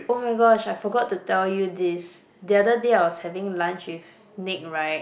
oh-my-gosh I forgot to tell you this the other day I was having lunch with Nick right